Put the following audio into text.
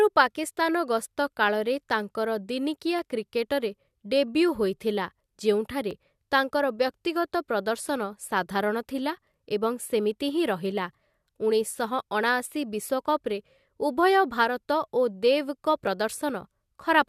ପାକିସ୍ତାନ ଗସ୍ତ କାଳରେ ତାଙ୍କର ଦିନିକିଆ କ୍ରିକେଟରେ ଡେବ୍ୟୁ ହୋଇଥିଲା, ଯେଉଁଠାରେ ତାଙ୍କର ବ୍ୟକ୍ତିଗତ ପ୍ରଦର୍ଶନ ସାଧାରଣ ଥିଲା ଏବଂ ସେମିତି ହିଁ ରହିଲା, ଉଣେଶଶହ ଅଣାଅଶୀ ବିଶ୍ୱକପ୍‌ରେ ଉଭୟ ଭାରତ ଓ ଦେବ୍‌ଙ୍କ ପ୍ରଦର୍ଶନ ଖରାପ